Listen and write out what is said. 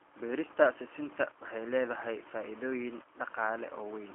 Beerista sisinta waxay leedahay faa'iidooyin dhaqaale oo weyn.